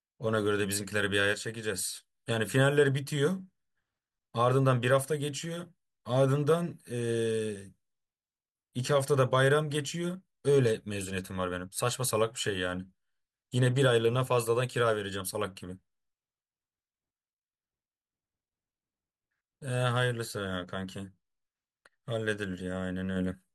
Ona göre de bizimkileri bir ayar çekeceğiz. Yani finaller bitiyor. Ardından bir hafta geçiyor. Ardından e, iki haftada bayram geçiyor. Öyle mezuniyetim var benim. Saçma salak bir şey yani. Yine bir aylığına fazladan kira vereceğim salak gibi. E, hayırlısı ya kanki. Halledilir ya aynen öyle.